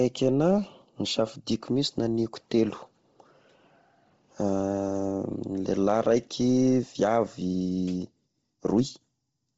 akaiky agna, nisafidiko mihisy niagniko telo, lehilahy raiky, viavy roy,